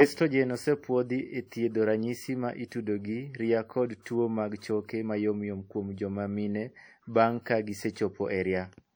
Estrogen' osepuodhi e thiedho ranyisi ma itudo gi ria kod tuo mag choke mayomyom kuom joma mine bang' ka gisechopo e ria.